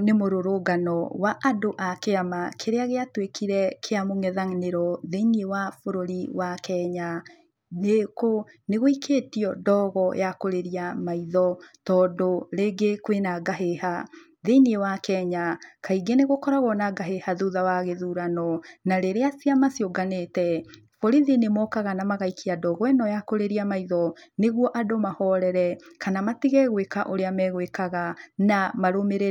nĩ mũrũrũngano wa andũ a kĩama kĩrĩa gĩatuĩkire kĩa mũngethanĩro thĩiniĩ wa bũrũri wa Kenya. Nĩ kũ, nĩ gũikĩtio ndogo ya kũrĩria maitho tondũ rĩngĩ kwĩna ngahĩha. Thĩiniĩ wa Kenya, kaingĩ nĩgũkoragwo na ngahĩha thutha wa gĩthurano, na rĩrĩa ciama ciũnganĩte borithi nĩmokaga na magaikia ndogo ĩno ya kũrĩria maitho, nĩgwo andũ mahorere kana matige gwĩka ũrĩa megwĩkaga na marũmĩrĩre